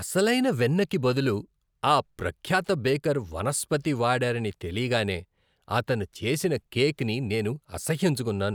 అసలైన వెన్నకి బదులు ఆ ప్రఖ్యాత బేకర్ వనస్పతి వాడారని తెలీగానే అతను చేసిన కేక్ని నేను అసహ్యించుకున్నాను